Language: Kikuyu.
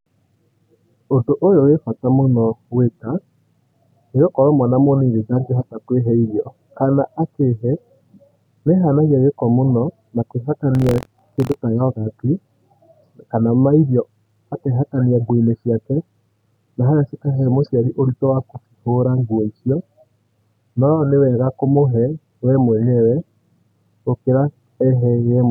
Ũndũ ũyũ wĩ bata mũno gwika, nĩ gũkorwo mwana mũnini ndangĩhota kũĩhe irio, kana akĩĩhe nĩehanagia gĩko mũno, na kũĩhakania kĩndũ ta yogati kana mairio akehakania nguo-inĩ ciake, na haha cikahe mũciari ũritũ wa kũcihũra nguo icio, no nĩwega kũmũhe we mwenyewe gũkira ehe ye